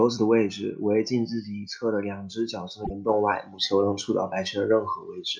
子的位置为近自己一侧的两只角上的圆洞外母球能触着白圈的任何位置